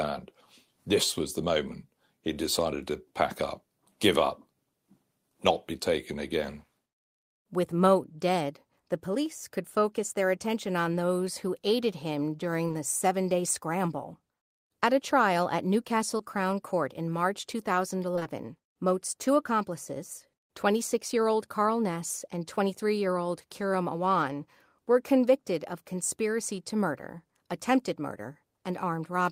stand. This was the moment he decided to pack up, give up, not be taken again. With Moat dead, the police could focus their attention on those who aided him during the seven day scramble. At a trial at Newcastle Crown Court in March 2011, Moat's two accomplices, 26 year old Carl Ness and 23 year old Qhuram Awan, were convicted of conspiracy to murder, attempted murder, and armed